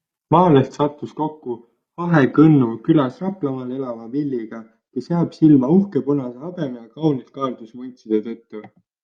Maaleht sattus kokku Ahekõnnu külas Raplamaal elava Villyga, kes jääb silma uhke punase habeme ja kaunilt kaardus vuntside tõttu.